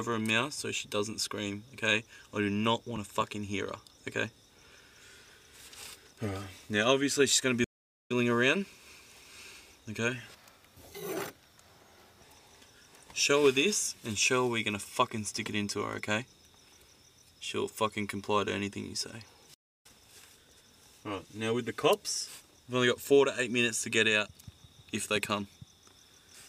over her mouth so she doesn't scream, okay? I do not want to fucking hear her, okay? Alright. Now, obviously, she's going to wriggling around. Okay? Show her this, and show her we're gonna fucking stick it into her, okay? She'll fucking comply to anything you say. Alright, now with the cops, we've only got four to eight minutes to get out, if they come.